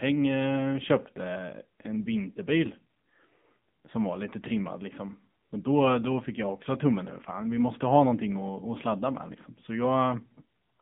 eh, köpte en vinterbil som var lite trimmad liksom. Och då, då fick jag också tummen ur, fan vi måste ha någonting att, att sladda med liksom. Så jag